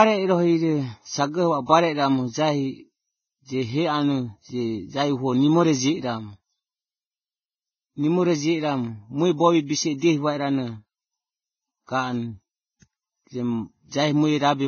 i rohire sagohe va o bare i ramu je he anue jahi uho nimore jio i ramu nimore jio i ramu mue bovie bise e diehi vae ranoho ga anu jahi mue rabe